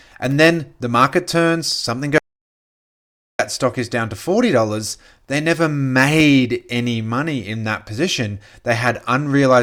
And then the market turns, something goes that stock is down to $40. They never made any money in that position. They had unrealized